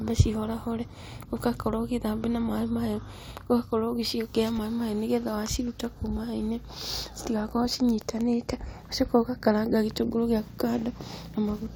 cihorahore, ũgakorũo ũgĩthambia na maĩ mahehu, ũgakorũo ũgĩciongerera maĩ mahehu, nĩgetha waciruta kũu maĩinĩ, citigakorũo cinyitanĩte, ũgacoka ũgakaranga gĩtũngũrũ gĩaku kando, na maguta